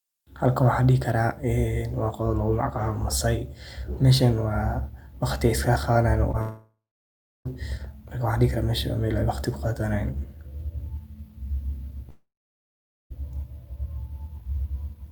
halkan waxaan dhihi karaa een wa qolo lagumagacaabo masaai, meeshan waa waqti ey iskaga qaadanayan waa waxaan dhihi karaa meeshan waa meeel ey waqti kuqaatan